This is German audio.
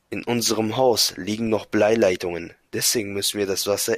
In unserem Haus liegen noch Bleileitungen, deswegen müssen wir das Wasser